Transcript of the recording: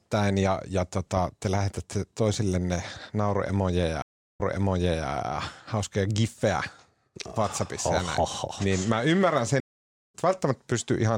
päivittäin ja, ja tota, te lähetätte toisillenne nauruemoja ja hauskoja giffejä WhatsAppissa ja näin, niin mä ymmärrän sen, et välttämättä pysty ihan